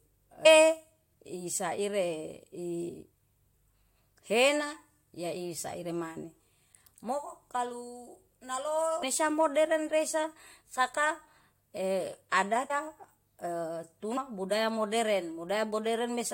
tenue isaire i hena yai saire maneh. Mo kalu naloi indonesia modern resa saka e adati a tune olama budaya modern, budaya moderen